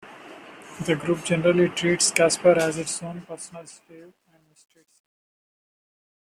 The group generally treats Casper as its own personal slave and mistreats him.